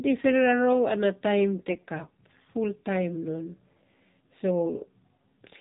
nating ferera rou ana taim te kap, ful taim non. So